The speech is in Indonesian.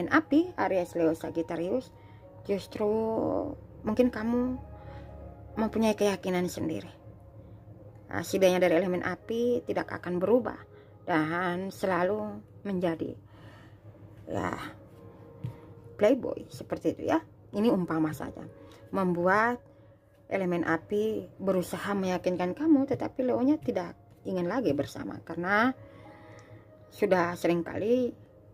api, Aries, Leo, Sagittarius, justru mungkin kamu mempunyai keyakinan sendiri. Nah, sedianya dari elemen api tidak akan berubah dan selalu menjadi ya playboy seperti itu ya ini umpama saja membuat elemen api berusaha meyakinkan kamu tetapi leonya tidak ingin lagi bersama karena sudah sering kali